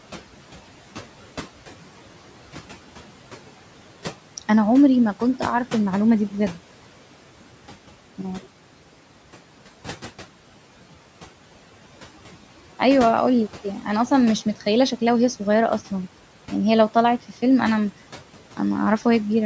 انا عمري ما كنت اعرف المعلومه دي بجد يعني ايوه قولي انا اصلا مش متخيله شكلها وهي صغيره اصلا يعني هي لو طلعت في فيلم انا انا اعرفه وهي كبيره